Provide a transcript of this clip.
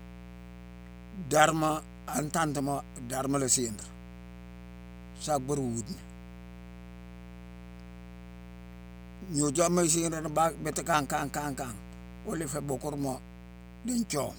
darma, an tantima, darma la siinré, sa bhur wuudena. Gnojooma isiinrani-bak-bhiti kan-kan-kan-kan-kan wune ifé bukeurma di nthiuwama.